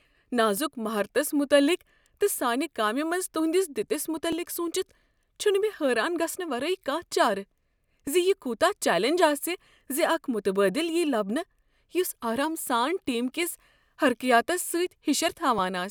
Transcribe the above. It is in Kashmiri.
نازک مہارتس متعلق تہٕ سٲنہِ کامہ منٛز تہندس دتس متعلق سوچتھ چھُنہ مےٚ حیران گژھنہ ورٲے کانہہ چارہ زیہِ كوٗتاہ چلینج آسہِ زِ اكھ متبٲدل یہِ لبنہٕ یس آرام سان ٹیم كِس حركیاتس سٕتۍ ہشر تھاوان